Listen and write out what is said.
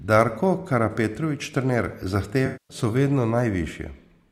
Darko Karapetrović, trener: 'Zahteve so vedno najvišje.